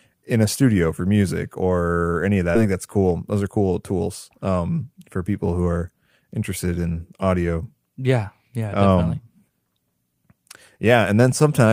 in a studio for music or any of that think that's cool. Those are cool tools um, for people who are interested in audio. Yeah, yeah, um, definitely. Um, yeah, and then sometimes